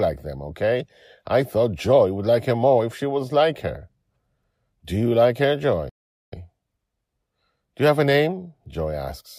like them, okay? I thought Joy would like her more if she was like her. Do you like her, Joy? Do you have a name? Joy asks.